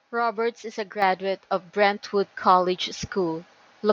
Roberts is a graduate of Brentwood College School,